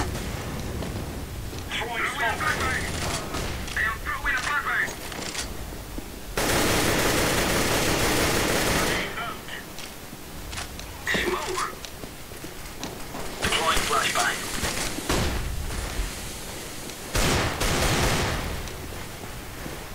I am throwing a flashbang! Smoke! Deploying flashbang.